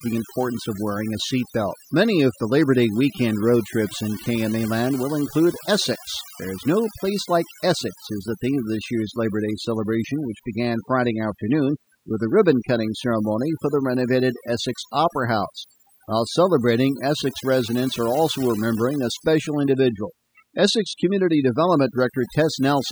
the importance of wearing a seatbelt. Many of the Labor Day weekend road trips in KMA land will include Essex. There is no place like Essex is the theme of this year's Labor Day celebration, which began Friday afternoon with a ribbon-cutting ceremony for the renovated Essex Opera House. While celebrating, Essex residents are also remembering a special individual. Essex Community Development Director Tess Nelson